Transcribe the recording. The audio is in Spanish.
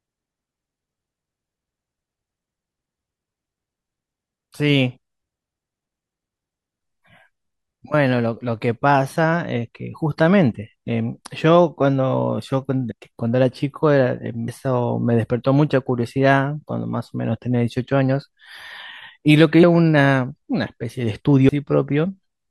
Sí. Bueno, lo, lo que pasa es que justamente em, yo cuando yo cuando, cuando era chico era, em, eso me despertó mucha curiosidad cuando más o menos tenía 18 años y lo que una, una especie de estudio así propio.